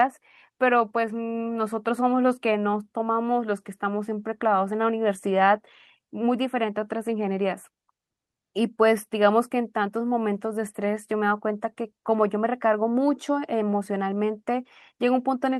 pero pues mm, nosotros somos los que nos tomamos, los que estamos siempre clavados en la universidad, muy diferente a otras ingenierías. Y pues digamos que en tantos momentos de estrés yo me he dado cuenta que como yo me recargo mucho emocionalmente, llega un punto en el